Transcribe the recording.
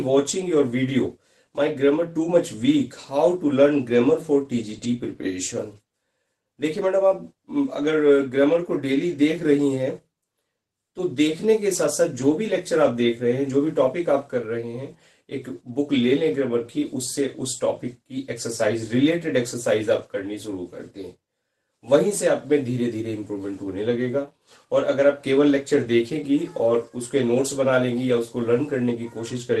watching your video my grammar too much weak how to learn grammar for T G T preparation देखिए madam आप अगर grammar को daily देख रही हैं तो देखने के साथ साथ जो भी लेक्चर आप देख रहे हैं जो भी टॉपिक आप कर रहे हैं एक बुक ले लें ग्रामर की उससे उस टॉपिक की एक्सरसाइज रिलेटेड एक्सरसाइज आप करनी शुरू कर दें वहीं से आप में धीरे धीरे इम्प्रूवमेंट होने लगेगा और अगर आप केवल लेक्चर देखेंगी और उसके नोट्स बना लेंगी या उसको लर्न करने की कोशिश